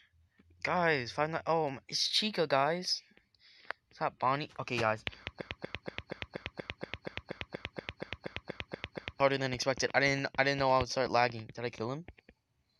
Guys, Five Nights. Oh, it's Chica, guys. It's not Bonnie. Okay, guys, we're gonna harder than expected. I didn't. I didn't know I would start lagging. Did I kill him?